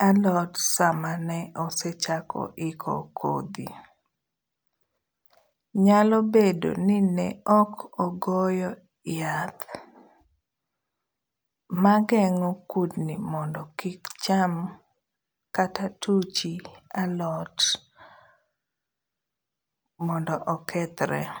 alot sama ne osechako iko kodhi. Nyalo bedo ni ne ok ogoyo yath ma geng'o kudni mondo kik cham kata tuchi alot mondo okethre.